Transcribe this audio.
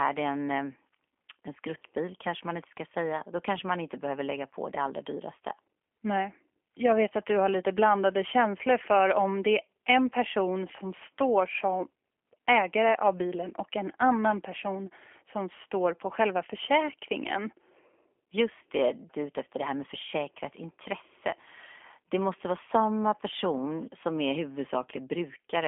är det en eh, en skruttbil kanske man inte ska säga. Då kanske man inte behöver lägga på det allra dyraste. Nej. Jag vet att du har lite blandade känslor för om det är en person som står som ägare av bilen och en annan person som står på själva försäkringen. Just det, du är ute efter det här med försäkrat intresse. Det måste vara samma person som är huvudsaklig brukare